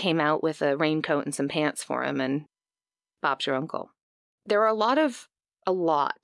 came out with a raincoat and some pants for him, and Bob's your uncle. There are a lot of a lot